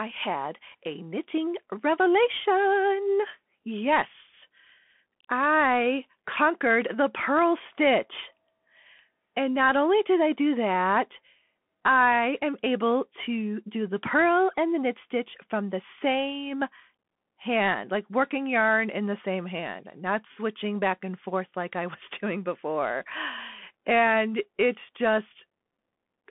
had a knitting revelation. Yes. I conquered the purl stitch. And not only did I do that, I am able to do the purl and the knit stitch from the same hand, like working yarn in the same hand, not switching back and forth like I was doing before. And it's just